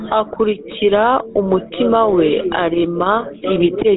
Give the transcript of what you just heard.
akurikira umutima we arema